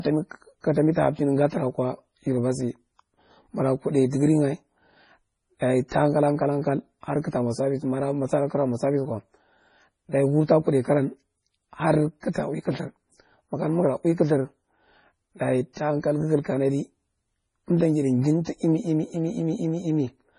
ɗai ka tambi ta habchinga ga tara akwa univasi magra kuɗai degree nga, dayi ta hankal hankal har kigtara mwa service, ma sa kigra kuɗai kara, har kig tara ui kilthir. Makana migra ui kalthir, dayi ta hankal ga gadi kanadi, amta widia jing ta imi- imi- imi- imi